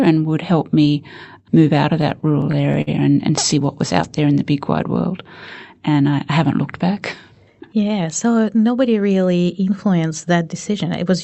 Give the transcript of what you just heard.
and would help me move out of that rural area and, and see what was out there in the big wide world. And I, I haven't looked back. Yeah, so nobody really influenced that decision. It was